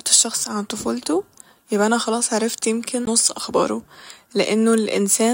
الشخص عن طفولته يبقى انا خلاص عرفت يمكن نص اخباره ، لإنه الانسان